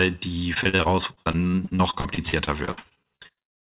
die Fälle raus, wo dann noch komplizierter wird.